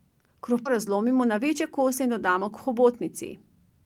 Krompir razlomimo na večje kose in dodamo k hobotnici.